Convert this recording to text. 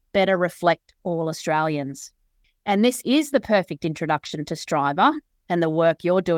better reflect all Australians? And this is the perfect introduction to Striver and the work you're doing,